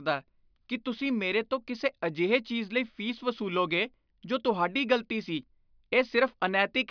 ਕਿ ਤੁਸੀਂ ਮੇਰੇ ਤੋਂ ਕਿਸੇ ਅਜਿਹੀ ਚੀਜ਼ ਲਈ ਫ਼ੀਸ ਵਸੂਲੋਗੇ, ਜੋ ਤੁਹਾਡੀ ਗ਼ਲਤੀ ਸੀ। ਇਹ ਸਿਰਫ਼ ਅਨੈਤਿਕ